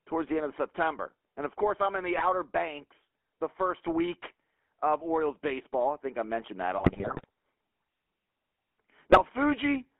towards the end of September. And of course, I'm in the Outer Banks the first week of Orioles baseball. I think I mentioned that on here. Now, Fuji,